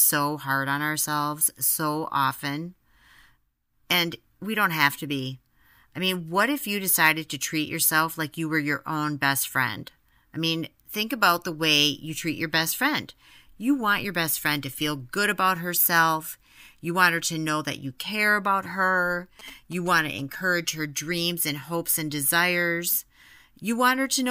so hard on ourselves so often, and we don't have to be. I mean, what if you decided to treat yourself like you were your own best friend? I mean, think about the way you treat your best friend. You want your best friend to feel good about herself. You want her to know that you care about her. You want to encourage her dreams and hopes and desires. You want her to know